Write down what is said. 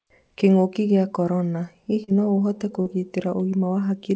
kĩng'ũki gĩa Korona: Hihi no ũhote kũgĩtĩra ũgima wa hakiri